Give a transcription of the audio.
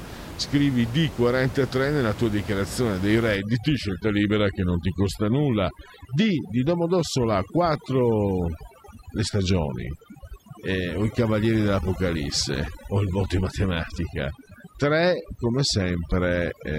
scrivi D43 nella tua dichiarazione dei redditi, scelta libera che non ti costa nulla, D di Domodossola 4 le stagioni, eh, o i Cavalieri dell'Apocalisse o il voto in matematica. 3 come sempre